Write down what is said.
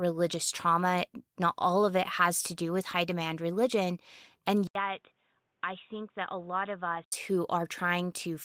religious trauma. Not all of it has to do with high demand religion. And yet, I think that a lot of us who are trying to